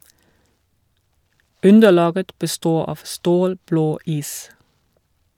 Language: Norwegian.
Underlaget består av stålblå is.